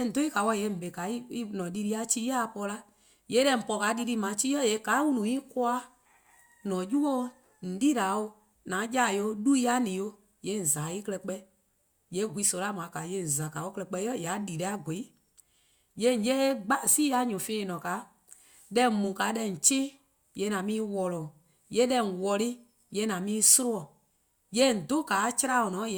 :an 'koba:+ 'di-dih, :yee' :on dhe-dih, :yeh :on dhe-a dih, :yee' :on kpa 'o en-' dii-deh+-a 'cheh-dih :po 'da 'weh, :yee' deh :on po-a dii-deh+:dao' 'cheh 'i dih :ka on no en-' :korn-a, :an-a'a: 'nynuu: 'o, :an-a'a: yibeor 'o, 'an-' 'jeh-yor-eh 'o, 'dhuba'+-a :ne 'o, :yee' :on :za 'o en-' klehkpeh 'weh, :yee' gwehn soma' :dao' :on za-or klehkpeh 'yli :yee' a di-deh a :gweh 'i, :yee' :bhasi'-wlon+ :en :ne-a 'o 'weh :e, deh :on mu-a :on 'kpan-ih-a :yee' :an mu-ih worlor:, :yee' deh :on :worlor-a, :yee' :an mu-ih 'slen-', :yee' 'chlan :dao :or :ne-a 'o